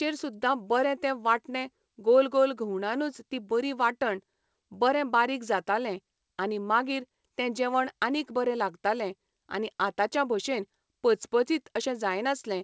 सुद्दा बरे ते वांटणें गोल गोल घुंवडावनूच ती बरी वांटण, बरें बारीक जातालें आनी मागीर तें जेवण आनीक बरें लागतालें आनी आतांच्या भशेन पचपचीत अशें जायनासलें